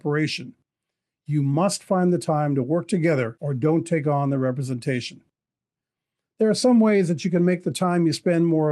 preparation. You must find the time to work together or don't take on the representation. There are some ways that you can make the time you spend more